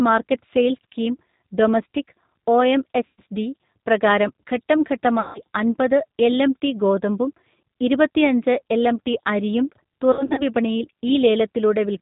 market sale scheme domestic (O M S S D) പ്രകാരം ഘട്ടം ഘട്ടമായി അന്‍പത് എൽഎംടി ഗോതമ്പും ഇരുപത്തിഅഞ്ച് എൽഎംടി അരിയും തുറന്ന വിപണിയിൽ ഇ ലേലത്തിലൂടെ